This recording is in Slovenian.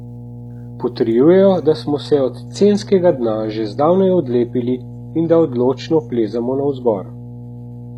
Potrjujejo, da smo se od censkega dna že zdavnaj odlepili in da odločno plezamo navzgor.